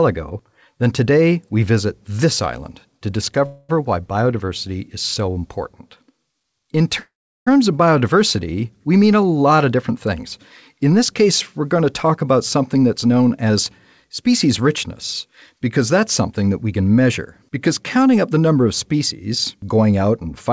then today we visit this island to discover why biodiversity is so important. In terms of biodiversity, we mean a lot of different things. In this case, we're going to talk about something that's known as species richness, because that's something that we can measure. Because counting up the number of species, going out and finding